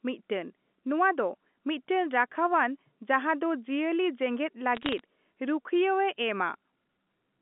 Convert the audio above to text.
ᱢᱤᱫᱴᱮᱱ; ᱱᱚᱣᱟ ᱫᱚ ᱢᱤᱫᱴᱮᱱ ᱨᱟᱠᱷᱟᱣᱟᱱ ᱡᱟᱦᱟᱸ ᱫᱚ ᱡᱤᱭᱟᱹᱞᱤ ᱡᱮᱜᱮᱫ ᱞᱟᱹᱜᱤᱫ ᱨᱩᱠᱷᱟᱹᱟᱣᱮ ᱮᱢᱟ ᱾